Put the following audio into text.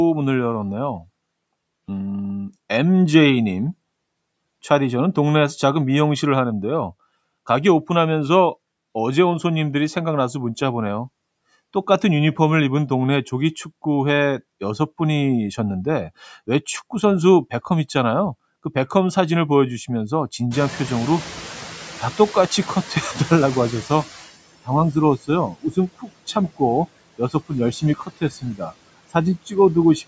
문을 열었네요. 음, MJ님. 차디, 저는 동네에서 작은 미용실을 하는데요. 가게 오픈하면서 어제 온 손님들이 생각나서 문자 보내요. 똑같은 유니폼을 입은 동네 조기 축구회 여섯 분이셨는데 왜 축구 선수 베컴 있잖아요. 그 베컴 사진을 보여주시면서 진지한 표정으로 다 똑같이 커트해달라고 하셔서 당황스러웠어요. 웃음 쿡 참고 여섯 분 열심히 커트했습니다. 사진 찍어두고 싶은